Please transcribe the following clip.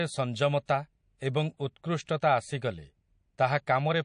ସଂଯମତା, ଏବଂ ଉକ୍ତୃଷ୍ଟତା ଆସିଗଲେ, ତାହା କାମରେ